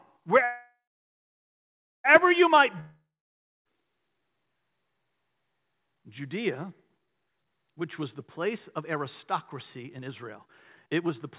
wherever you might Judea which was the place of aristocracy in Israel. It was the